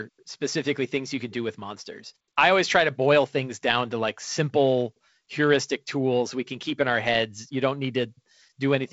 specifically things you can do with monsters. I always try to boil things down to like simple heuristic tools we can keep in our heads. You don't need to do anything